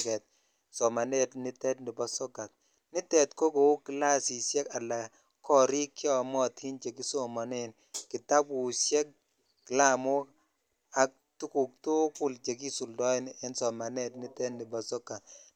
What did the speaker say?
somanet nitet nibo sokat, nitet ko kou kilsishek alaa korik cheyomotin chekisomonen, kitabushek, kilamok ak tukuk tukul chekisuldoen en somanet nitet nibo sokat,